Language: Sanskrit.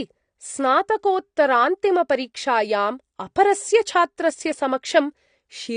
स्नातकोत्तरान्तिमपरीक्षायाम् अपरस्य छात्रस्य समक्षं